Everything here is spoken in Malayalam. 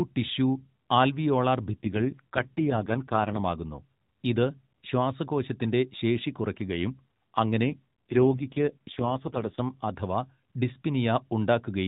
ടിഷ്യു ആൽവിയോളാർ ഭിത്തികൾ കട്ടിയാകാൻ കാരണമാകുന്നു, ഇത് ശ്വാസകോശത്തിന്റെ ശേഷി കുറയ്ക്കുകയും അങ്ങനെ രോഗിക്ക് ശ്വാസതടസ്സം അഥവാ ഡിസ്പ്നിയ ഉണ്ടാക്കുകയും